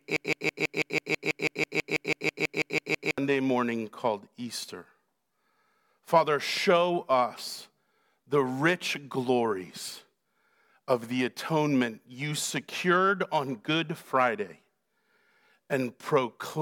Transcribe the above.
Sunday morning called Easter. Father, show us the rich glories of the atonement you secured on Good Friday and